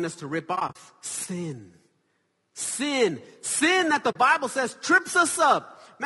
us to rip off? Sin. Sin. Sin that the Bible says trips us up.